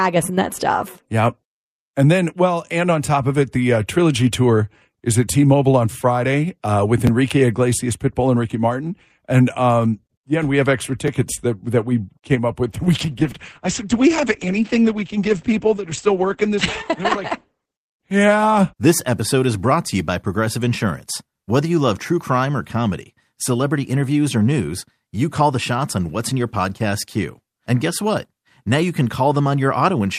us and that stuff. Yep. And then, well, and on top of it, the uh, trilogy tour is at T-Mobile on Friday uh, with Enrique Iglesias, Pitbull, and Ricky Martin. And um, yeah, and we have extra tickets that that we came up with that we could give. I said, do we have anything that we can give people that are still working this? they were like, yeah. This episode is brought to you by Progressive Insurance. Whether you love true crime or comedy, celebrity interviews or news, you call the shots on what's in your podcast queue. And guess what? Now you can call them on your auto